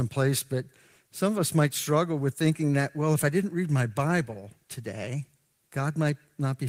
in place, but some of us might struggle with thinking that, well, if I didn't read my Bible today, God might not be